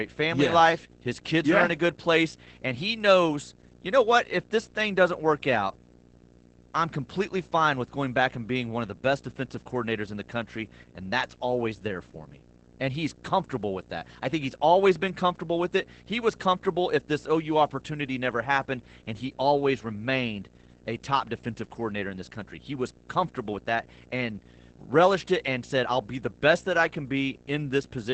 family yes. life. His kids yeah. are in a good place. And he knows, you know what? If this thing doesn't work out, I'm completely fine with going back and being one of the best defensive coordinators in the country. And that's always there for me and he's comfortable with that. I think he's always been comfortable with it. He was comfortable if this OU opportunity never happened, and he always remained a top defensive coordinator in this country. He was comfortable with that and relished it and said, I'll be the best that I can be in this position